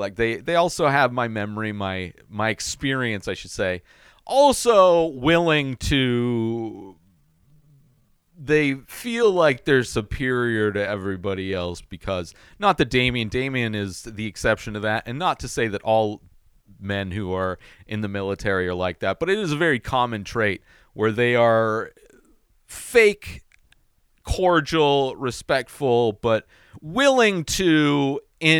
they they also have my memory, my my experience, I should say, also willing to they feel like they're superior to everybody else because not that Damien Damien is the exception to that and not to say that all men who are in the military are like that but it is a very common trait where they are fake cordial respectful but willing to in